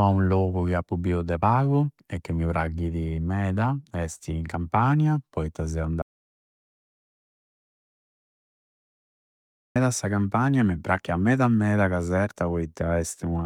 a u logu ca appu biu de pagu e che mi praghidi meda esti in Campania, poitta seu andau meda sa Campania e m'è pachia meda meda Caserta poitta esti ua